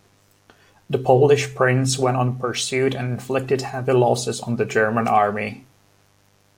The Polish prince went on pursuit, and inflicted heavy losses on the German army.